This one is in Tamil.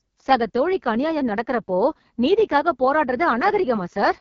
சகதோழிக்கு அநியாயம் நடக்கறப்போ, நீதிக்காக போராடுறது அநாகரிகமா சார்?